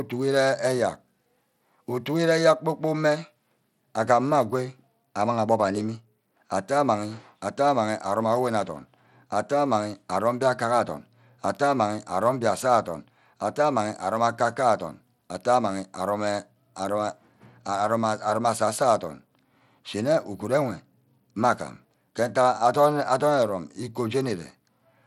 otu wirear eyerk utu wi rear gba kpor-kpork mme amangi, atteh amangi arem awini adorn, atteh amangi arome mbiaka adorn, atteh amagi arome akaka adorn, shineh amagi asasor adorn, shineh uguru ewe mme agam, ntegha adorn adorn ero-rome iku jeni ere